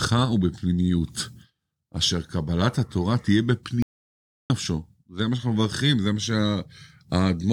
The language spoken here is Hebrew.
ובפנימיות. אשר קבלת התורה תהיה בפנימיות נפשו. זה מה שאנחנו מברכים, זה מה שהאדמו"ר